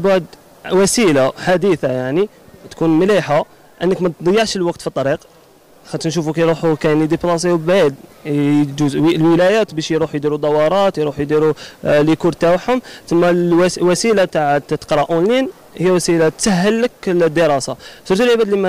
بعد وسيله حديثه يعني تكون مليحه انك ما تضيعش الوقت في الطريق خاطر نشوفوا كيروحوا كاين لي ديبلاسيو بعيد يجوز الولايات باش يروحوا يديروا دورات يروحوا يديروا آه، لي كور تاعهم تما الوسيله تاع تقرا اونلاين هي وسيله تسهل لك الدراسه سورتو العباد اللي ما